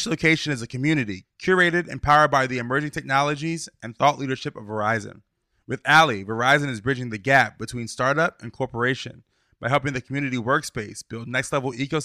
location is a community curated and powered by the emerging technologies and thought leadership of Verizon. With Alley, Verizon is bridging the gap between startup and corporation by helping the community workspace build next level